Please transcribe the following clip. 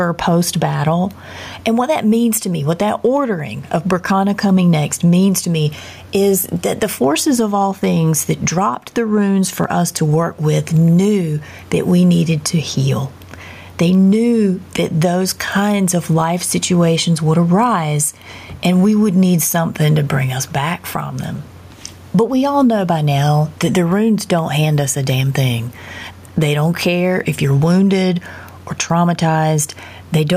post battle. And what that means to me, what that ordering of Berkana coming next means to me, is that the forces of all things that dropped the runes for us to work with knew that we needed to heal. They knew that those kinds of life situations would arise and we would need something to bring us back from them. But we all know by now that the runes don't hand us a damn thing. They don't care if you're wounded or traumatized. They